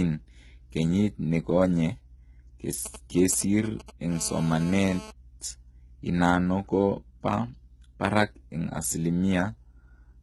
2017,keyit nikonye kesir en somanet inano ko kopa parak en asilimia